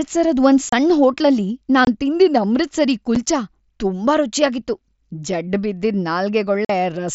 ಅಮೃತ್ಸರದ್ ಒಂದ್ ಸಣ್ಣ್ ಹೋಟ್ಲಲ್ಲಿ ನಾನ್‌ ತಿಂದಿದ್ ಅಮೃತ್ಸರೀ ಕುಲ್ಚಾ ತುಂಬಾ ರುಚ್ಯಾಗಿತ್ತು. ಜಡ್ಡ್‌ ಬಿದ್ದಿದ್‌ ನಾಲ್ಗೆಗೊಳ್ಳೆ